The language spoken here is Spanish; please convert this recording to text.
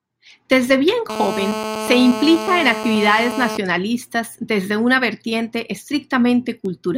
Desde bien joven se implica en actividades nacionalistas desde una vertiente estrictamente cultural.